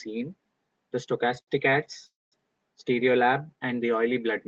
Seam, The Stokastikats, Stereolab, and The Oily Bloodmen.